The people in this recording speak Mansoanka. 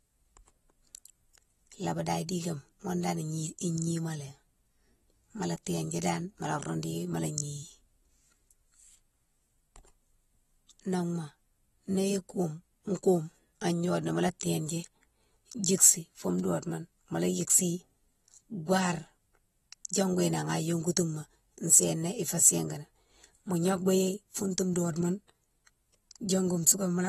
Nébadaye dikema ghounne dane igni, ignima lé, mola tindi dane mola roudoughi mola gnighi. Nong ma, ni koume, koume an gnode na mola tindji djiksi fou dode mounne, mola yiksihi gouware, diongou nan an yongoutouma séna fé singanan, mo gnobiyi fountou dode mounne diongou soucare ma mola